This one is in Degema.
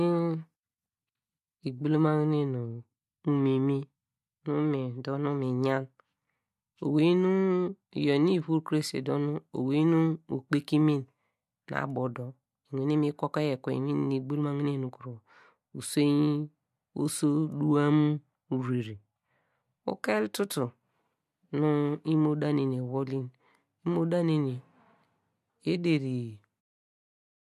nu igbulamagnen nu umeme nu me dor- miyan owey nu iyor nu ivur krese dor nu owey nu okpekimen na abo dor mi wane mi kweke oyi ekwo mu lnum nu igbulamagne nu kuru uswein oso duam rere, ukel tutu nu lnu da neni ewol yi imo da neni yor ederi oso,